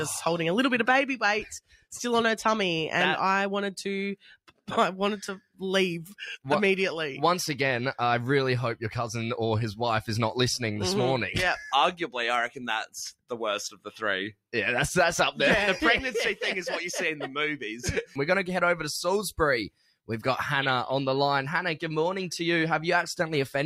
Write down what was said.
just holding a little bit of baby weight still on her tummy." And that... I wanted to I wanted to leave what, immediately. Once again, I really hope your cousin or his wife is not listening this mm -hmm. morning. Yeah, arguably, I reckon that's the worst of the three. Yeah, that's that's up there. Yeah. The pregnancy thing is what you see in the movies. We're gonna head over to Salisbury. We've got Hannah on the line. Hannah, good morning to you. Have you accidentally offended